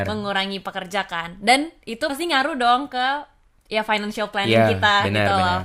mengurangi pekerjaan dan itu pasti ngaruh dong ke ya financial planning yeah, kita bener, gitu loh.